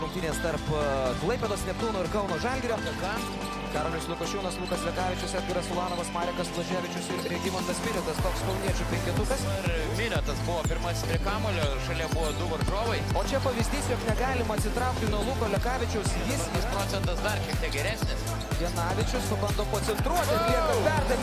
rungtynės tarp e, Klaipėdos Neptūno ir Kauno Žalgirio. Karolis Lukošiūnas, Lukas Lekavičius, Edgaras Ulanovas, Marekas Blaževičius ir Regimantas Miretas. Toks Kauniečių penketukas. Ir Miretas buvo pirmasis prie kamulio, šalia buvo du varžovai. O čia pavyzdys, jog negalima atsitraukti nuo Luko Lekavičius. Jis iš procentas dar kiek tai geresnis. Janavičius pabando pacentruoti ir lieka perdavimą